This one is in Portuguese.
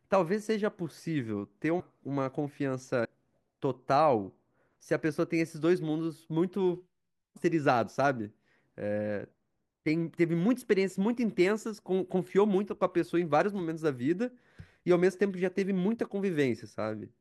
talvez seja possível ter uma, uma confiança total se a pessoa tem esses dois mundos muito masterizados, sabe? Tem, teve muitas experiências muito intensas, con- confiou muito com a pessoa em vários momentos da vida, e ao mesmo tempo já teve muita convivência, sabe?